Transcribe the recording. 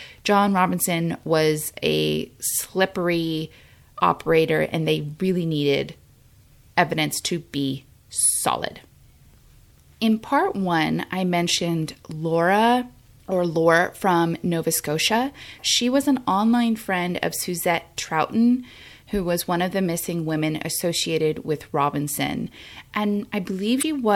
John Robinson was a slippery operator, and they really needed evidence to be solid. In part one, I mentioned Laura or Lore from Nova Scotia. She was an online friend of Suzette Trouton, who was one of the missing women associated with Robinson. And I believe she